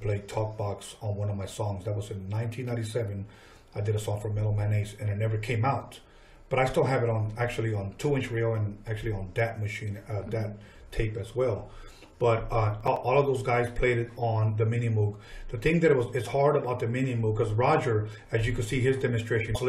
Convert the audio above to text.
play talk box on one of my songs. That was in 1997. I did a song for Metal Mayonnaise, and it never came out but I still have it on actually on two inch reel and actually on that machine uh, mm-hmm. that tape as well. But uh, all of those guys played it on the mini Moog. The thing that was it's hard about the mini Moog because Roger, as you can see his demonstration, oscillators,